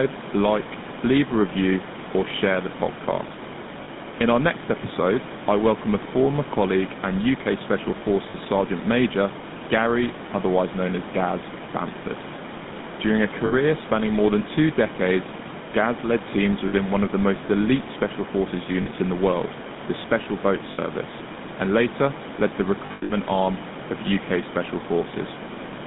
like, leave a review, or share the podcast. In our next episode, I welcome a former colleague and UK Special Forces Sergeant Major, Gary, otherwise known as Gaz Bamford. During a career spanning more than two decades, Gaz led teams within one of the most elite Special Forces units in the world, the Special Boat Service, and later led the recruitment arm of UK Special Forces.